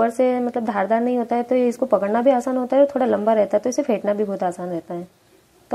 से मतलब धारदार नहीं होता है तो ये इसको पकड़ना भी आसान होता है और थोड़ा लंबा रहता है तो इसे फेंटना भी बहुत आसान रहता है तो